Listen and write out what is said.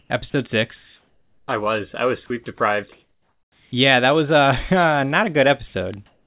episode six. I was. I was sleep deprived. Yeah, that was uh, not a good episode,